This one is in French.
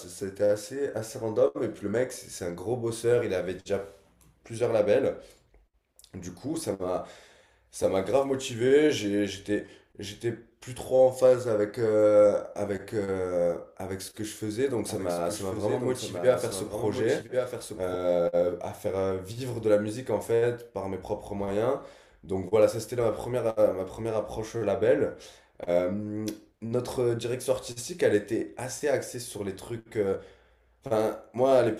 c'était assez, assez random, et puis le mec c'est c'est un gros bosseur, il avait déjà plusieurs labels, du coup ça m'a... Ça m'a grave motivé, j'ai- j'étais j'étais plus trop en phase avec euh, avec euh, avec ce que je faisais, donc ça m'a ça m'a vraiment motivé à faire ce projet, euh, à faire euh, vivre de la musique en fait par mes propres moyens. Donc voilà, ça c'était ma première euh, ma première approche au label. Euh, notre direction artistique, elle était assez axée sur les trucs. euh, Enfin, moi à l'époque,